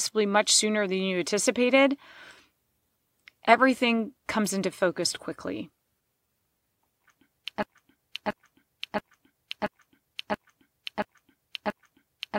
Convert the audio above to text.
possibly much sooner than you anticipated, everything comes into focus quickly. And